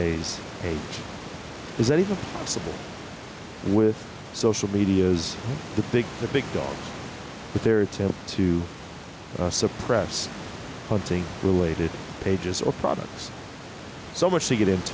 today's age? Is that even possible with social media's well, the big the big dogs with their attempt to uh, suppress hunting related pages or products? So much to get into